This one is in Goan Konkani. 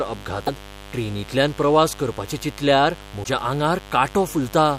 बालेश्वरअपघाताउपरांत ट्रेनींतल्यान प्रवास करपाचें चिंतल्यार म्हज्या आंगार कांटो फुलता.